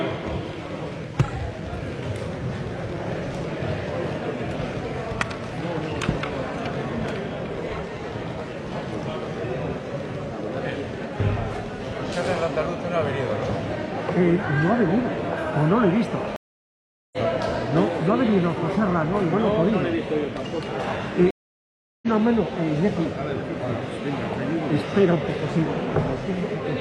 Andaluz no ha venido, ¿no? Eh, no ha venido, o no lo he visto. No, no ha venido pasarla, ¿no? Igual no, no, no le he una mano, eh, A ver, venga, Espera un poco, sí.